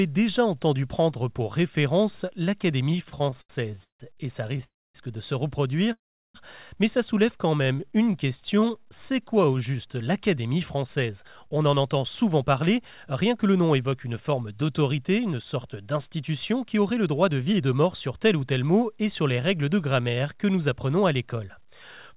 déjà entendu prendre pour référence l'Académie française, et ça risque de se reproduire, mais ça soulève quand même une question, c'est quoi au juste l'Académie française On en entend souvent parler, rien que le nom évoque une forme d'autorité, une sorte d'institution qui aurait le droit de vie et de mort sur tel ou tel mot et sur les règles de grammaire que nous apprenons à l'école.